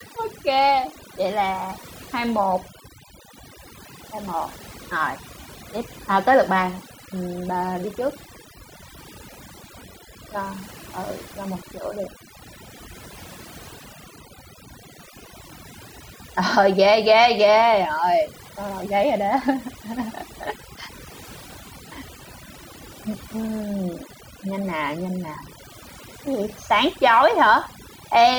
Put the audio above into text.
Ok Vậy là hai một hai một rồi tiếp à tới lượt bà Ừm, bà đi trước cho ờ cho một chỗ đi ờ ghê ghê ghê rồi tôi đầu giấy rồi đó Ừm, nhanh nè nhanh nè cái gì sáng chói hả ê